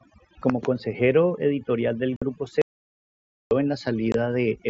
Como consejero editorial del Grupo Zeta, en la salida de